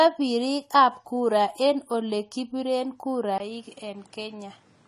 birik ab kura eng ole kibire kura ing Kenya